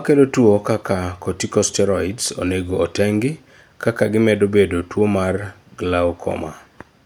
makelo tuo kaka, corticosteroids onego otengi, kaka gimedo bedo tuo mar glaucoma